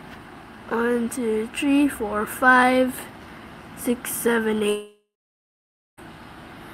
one two three four five six seven